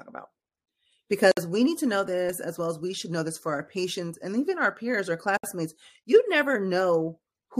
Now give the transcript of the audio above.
talk about because we need to know this as well as we should know this for our patients and even our peers or classmates. You never know who